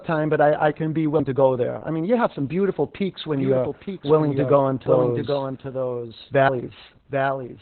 time, but I, I can be willing to go there. I mean, you have some beautiful peaks when you're willing to go into those valleys